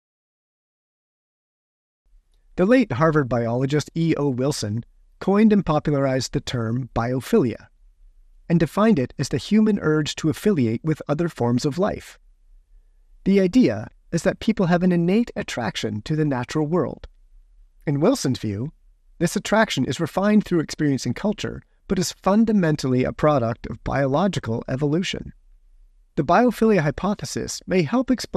The late Harvard biologist E.O. Wilson coined and popularized the term biophilia and defined it as the human urge to affiliate with other forms of life. The idea is that people have an innate attraction to the natural world. In Wilson's view, this attraction is refined through experience and culture, but is fundamentally a product of biological evolution. The biophilia hypothesis may help explain